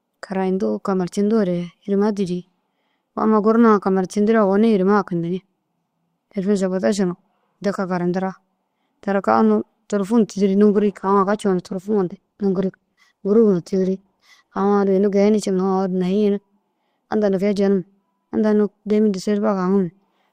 karayintu kamaljintu re hirime dîrii. Amma gur na kamaljintire owoni hirime kakintinni alfên sabatašuru deki karantira tere ka unnu deki tôlfun tîdiri nûkiri jiki aũ aga ciona tôfuma deki nûŋkiri jiki gûrubu na tîdiri aũ aũ ini jeyini ciiŋa na hinig « inda nikee jenimi? » «inda unnu dêmil dîset bag haŋima